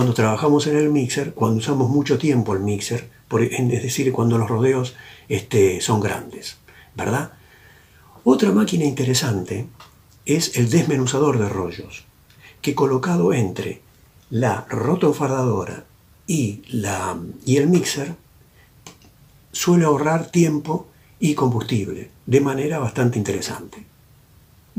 cuando trabajamos en el mixer, cuando usamos mucho tiempo el mixer, e, es decir, cuando los rodeos este, son grandes, ¿verdad? Otra máquina interesante es el desmenuzador de rollos, que colocado entre la rotofardadora y, la, y el mixer, suele ahorrar tiempo y combustible, de manera bastante interesante.